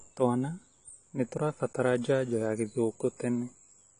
Twana nĩtũrabatara janjo ya githũku tene.